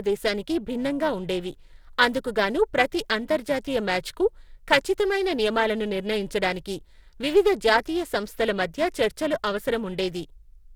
దేశానికి భిన్నంగా ఉండేవి, అందుకుగాను ప్రతి అంతర్జాతీయ మ్యాచ్కు ఖచ్చితమైన నియమాలను నిర్ణయించడానికి వివిధ జాతీయ సంస్థల మధ్య చర్చలు అవసరం ఉండేది.